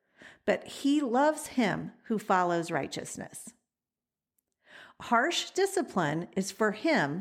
but he loves him who follows righteousness. Harsh discipline is for him